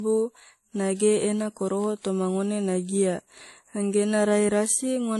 gabu nage ena koroho toma ngone na gia, angena rai rasi ngone